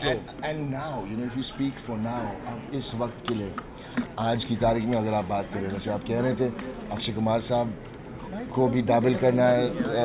flow. And, and now you know if you speak for now, is इस वक्त के लिए आज की तारीख में अगर आप बात करें जैसे आप कह रहे थे अक्षय कुमार साहब को भी डाबल करना है